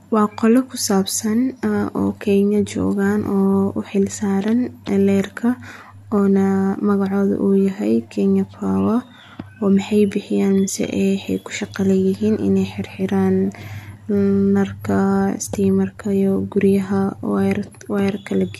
Waa qolo ku saabsan, ah, oo kenya joogaan oo u xilsaaran leerka oona magacodu u yahay keynya faafa oo maxay bixiyaan si ay hay ku shaqo la yeelin inay xirxiraan, mm, narka asti marka iyo guryaha wayr-wayrka la